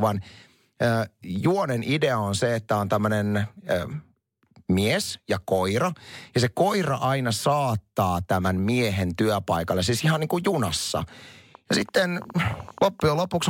äh, juonen idea on se, että on tämmöinen äh, mies ja koira. Ja se koira aina saattaa tämän miehen työpaikalle, siis ihan niin kuin junassa. Ja sitten loppujen lopuksi